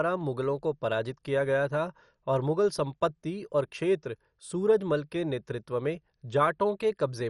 मुगलों को पराजित किया गया था और मुगल संपत्ति और क्षेत्र सूरज मल के नेतृत्व में जाटों के कब्जे